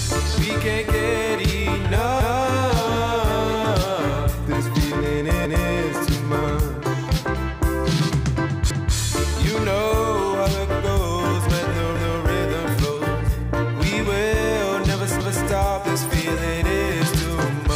can't get enough. This feeling is too much. You know how it goes when the rhythm flows. We will never stop. This feeling is too